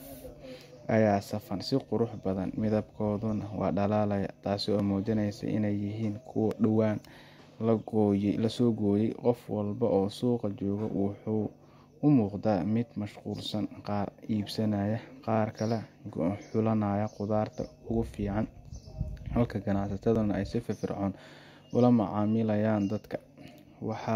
ayaa safan si qurux badan, midabadkodana waa dhalaalaya, taas oo muujinaysa in ay yihiin kuwo dhowaan la soo gooyay. Qof walba oo suuqa jooga wuxuu u muuqdaa mid mashquulsan qaar iibsanaya, qaarna kala xulanaya khudaarta ugu fiican, halka ganacsataduna ay si firfircoon ula macaamilayaan dadka. Waxaa